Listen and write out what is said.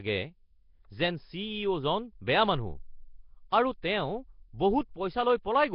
লাগে যেন চি.ই.অ'.জন বেয়া মানুহ আৰু তেওঁ বহুত পইচা লৈ পলাই